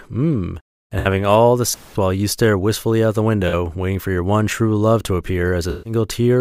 mmm, and having all this while you stare wistfully out the window, waiting for your one true love to appear as a single tear